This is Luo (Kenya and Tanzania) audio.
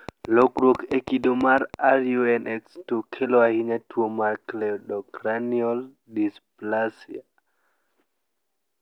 Lokruok e kido mag RUNX2 kelo ahinya tuo mar cleidocranial dysplasia.